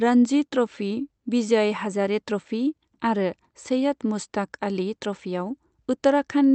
Ranji trophy, Vijay Hazare trophy आरो सैयद मुश्ताक आली ट्र'फीआव उत्तराखन्डनि